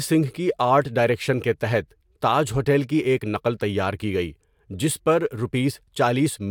سنگھ کی art direction کے تحت تاج ہوٹل کی ایک نقل تیار کی گئی جس پر روپیس چالیس